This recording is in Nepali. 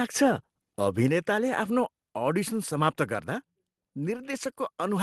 लाग्छ, अभिनेताले आफ्नो अडिसन समाप्त गर्दा निर्देशकको अनुहार